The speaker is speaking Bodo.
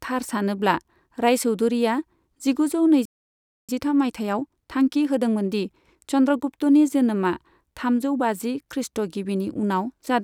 थार सानोब्ला, रायचौधरीया जिगुजौ नैजिथाम माइथायाव थांखि होदोंमोनदि चन्द्रगुप्तनि जोनोमा थामजौ बाजि खृष्ट' गिबिनि उनाव